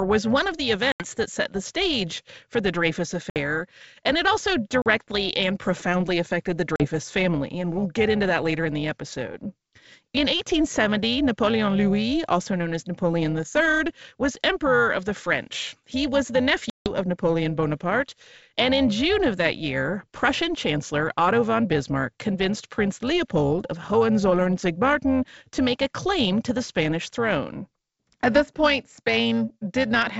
was one of the events that set the stage for the Dreyfus Affair, and it also directly and profoundly affected the Dreyfus family, and we'll get into that later in the episode. In 1870, Napoleon Louis, also known as Napoleon III, was Emperor of the French. He was the nephew of Napoleon Bonaparte, and in June of that year, Prussian Chancellor Otto von Bismarck convinced Prince Leopold of Hohenzollern Sigmaringen to make a claim to the Spanish throne. At this point, Spain did not